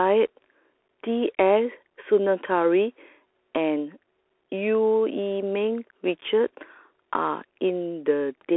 Sa'at T S Sinnathuray and EU Yee Ming Richard Are in The